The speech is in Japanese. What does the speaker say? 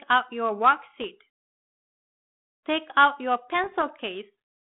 out your worksheet. Take out your pencil case.